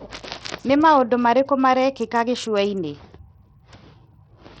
Nĩ maũndũ marĩkũ marekĩka Gĩcũa-inĩ ?